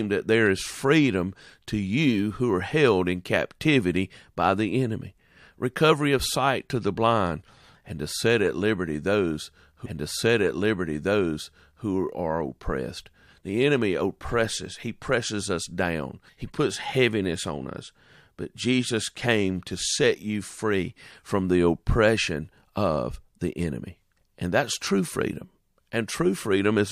that there is freedom to you who are held in captivity by the enemy, recovery of sight to the blind, and to set at liberty those who are oppressed. The enemy oppresses, he presses us down, he puts heaviness on us. But Jesus came to set you free from the oppression of the enemy. And that's true freedom and true freedom is